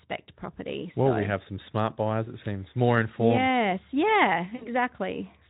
upspect property. Well, so, we have some smart buyers. It seems more informed. Yes, yeah, exactly.